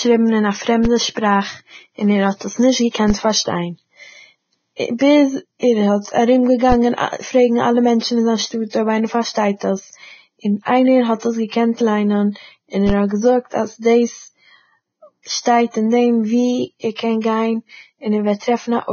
געשריבן אין א פרעמדע שפראך און ער האט עס נישט געקענט פארשטיין. ביז ער האט ארומגעגאנגען פרעגן אלע מענטשן אין זיין שטאט אויב איינער פארשטייט עס, און איינער האט עס געקענט ליינען און ער האט געזאגט אז דאס שטייט אין דעם וואו ער קען גיין און ער וועט טרעפן א